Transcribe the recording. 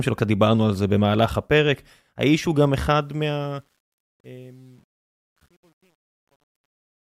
שלו, כי דיברנו על זה במהלך הפרק. האיש הוא גם אחד מה... Um, הכי בולטים בכל מה שקשור לקהילת